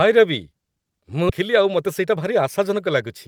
ହାଏ ରବି, ମୁଁ ଦେଖିଲି ଆଉ ମତେ ସେଇଟା ଭାରି ଆଶାଜନକ ଲାଗୁଛି ।